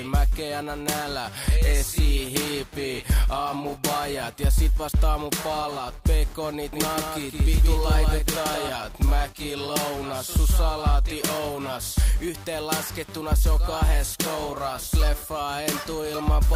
Mäkeänä nälä, esi hiipi Aamu bajat ja sit vasta aamu palat pekonit nakit, vitu laihduttajat Mäki lounas, susalaati ounas Yhteen laskettuna se on kahes kouras Leffaa en tuu ilman